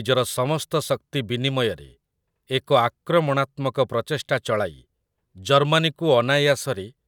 ନିଜର ସମସ୍ତ ଶକ୍ତି ବିନିମୟରେ ଏକ ଆକ୍ରମଣାତ୍ମକ ପ୍ରଚେଷ୍ଟା ଚଳାଇ, ଜର୍ମାନୀକୁ ଅନାୟାସରେ